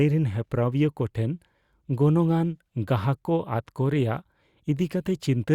ᱟᱞᱮᱨᱮᱱ ᱦᱮᱯᱨᱟᱣᱤᱭᱟᱹ ᱠᱚᱴᱷᱮᱱ ᱜᱚᱱᱚᱝᱼᱟᱱ ᱜᱟᱦᱟᱠ ᱠᱚ ᱟᱫᱽᱼᱠᱚ ᱨᱮᱭᱟᱜ ᱤᱫᱤ ᱠᱟᱛᱮ ᱪᱤᱱᱛᱟᱹ